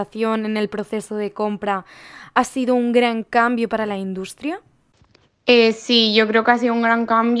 en el proceso de compra ha sido un gran cambio para la industria? Eh, sí, yo creo que ha sido un gran cambio,